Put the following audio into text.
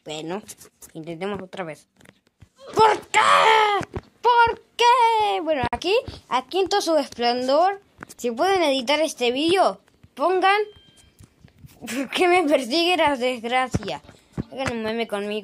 Bueno, intentemos otra vez. ¿Por qué? ¿Por qué? Bueno, aquí, aquí en todo su esplendor, si pueden editar este vídeo, pongan... ¿Por qué me persigue la desgracia? Hagan un meme conmigo